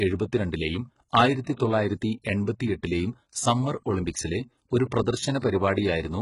എഴുപത്തിരണ്ടിലേയും ആയിരത്തി തൊള്ളായിരത്തി എൺപത്തി എട്ടിലെയും സമ്മർ ഒളിമ്പിക്സിലെ ഒരു പ്രദർശന പരിപാടിയായിരുന്നു